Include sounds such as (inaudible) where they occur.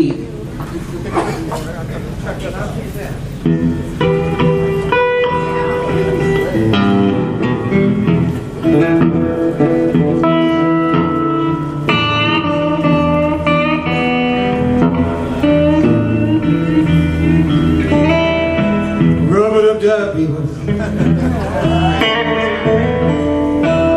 eat. Rub it up, people. (laughs)